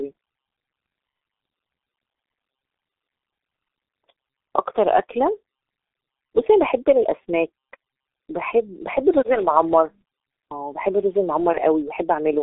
قوي اكتر اكله بصي انا بحب الاسماك بحب بحب الرز المعمر اه بحب الرز المعمر قوي بحب اعمله